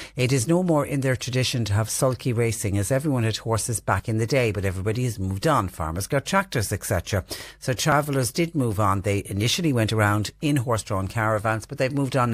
It is no more in their tradition to have sulky racing, as everyone had horses back in the day, but everybody has moved on. Farmers got tractors, etc. So travellers did move on. They initially went around in horse-drawn caravans, but they've moved on